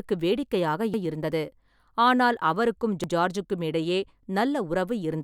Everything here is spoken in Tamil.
வேடிக்கையாக இருந்தது, ஆனால் அவருக்கும் ஜார்ஜுக்கும் இடையே நல்ல உறவு